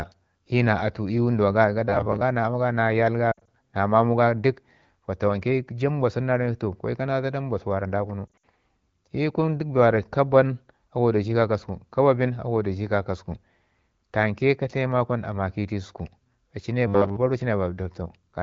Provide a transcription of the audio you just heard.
ina atu i wunduwa ga na aama ga na yai ga na mamu ga duk fatawanke ja mbasu nin na ramekshi toh kwe kana zada mbasu mi nda kunu, i kun be wara ka ban a gode ti kakasəku ka ba bin a godeti kakasəku fanake ka tle makau nin a maki ii ri səku a li ne babu baru a ci ne baci dabtau